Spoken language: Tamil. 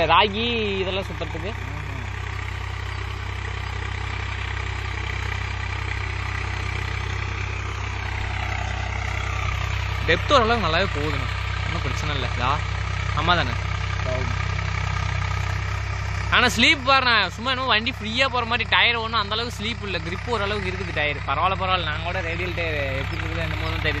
ராகி இதெல்லாம் சுத்தறதுக்கு டெப்த் ஓரளவுக்கு நல்லாவே போகுதுண்ணா ஒன்றும் பிரச்சனை இல்லை இதா ஆமாம் தானே ஆனால் ஸ்லீப் பாருண்ணா சும்மா இன்னும் வண்டி ஃப்ரீயாக போகிற மாதிரி டயர் ஒன்றும் அந்தளவுக்கு ஸ்லீப் இல்லை கிரிப் ஓரளவுக்கு இருக்குது டயர் பரவாயில்ல பரவாயில்ல நாங்கள் கூட ரேடியல் டயர் எப்படி இருக்குது என்னமோ